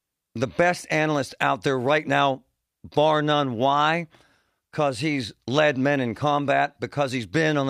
the best analyst out there right now, bar none. Why? Because he's led men in combat, because he's been on